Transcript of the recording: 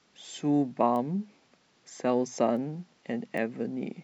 Suu Balm Selsun and Avene